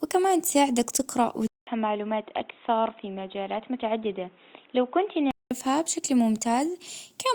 وحابة نزور اليابان